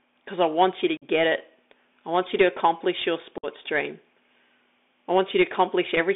because I want you to get it. I want you to accomplish your sports dream. I want you to accomplish everything